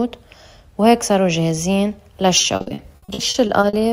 وهيك صاروا جاهزين للشوي برش القالب